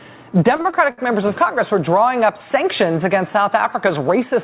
Democratic members of Congress were drawing up sanctions against South Africa's racist